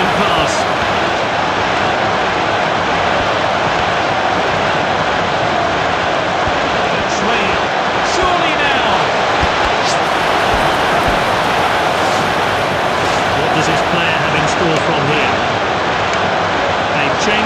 pass. Surely now. What does this player have in store from here? They've changed